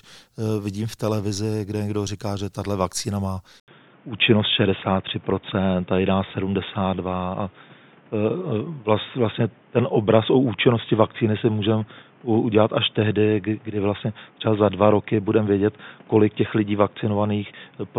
vidím v televizi kde někdo říká, že tahle vakcína má účinnost 63%, a jiná 72%. A e, e, vlastně ten obraz o účinnosti vakcíny si můžeme udělat až tehdy, kdy vlastně třeba za dva roky budeme vědět, kolik těch lidí vakcinovaných